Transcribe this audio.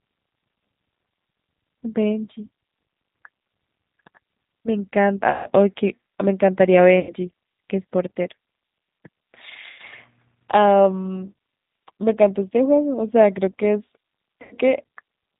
Benji, me encanta, ah, ok, me encantaría Benji, que es portero. Am, me encantó este juego, o sea, creo que es, creo que